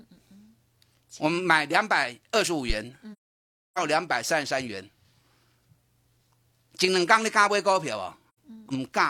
嗯嗯，我们买两百二十五元，嗯，到两百三十三元。今两公你敢买股票哦？嗯，唔敢